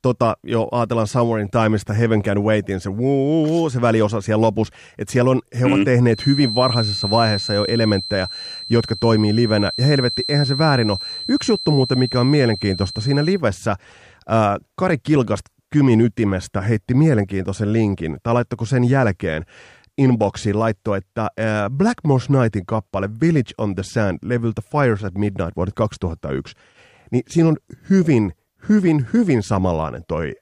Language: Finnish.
tota, jo ajatellaan Summer in Timeista Heaven Can Wait, niin se, se väliosa siellä lopussa, että siellä on, he ovat mm. tehneet hyvin varhaisessa vaiheessa jo elementtejä, jotka toimii livenä, ja helvetti, eihän se väärin ole. Yksi juttu muuten, mikä on mielenkiintoista, siinä livessä ää, Kari Kilgast Kymin ytimestä heitti mielenkiintoisen linkin, tai laittako sen jälkeen, inboxiin laittoi, että Black Moss Nightin kappale Village on the Sand levyltä Fires at Midnight vuodelta 2001, niin siinä on hyvin hyvin, hyvin samanlainen toi